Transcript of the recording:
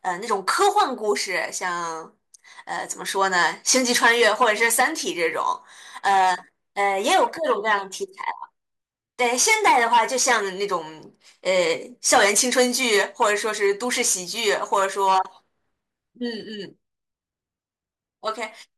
呃那种科幻故事，像呃怎么说呢，《星际穿越》或者是《三体》这种，呃呃，也有各种各样的题材。对，现代的话，就像那种呃校园青春剧，或者说是都市喜剧，或者说。嗯嗯 OK，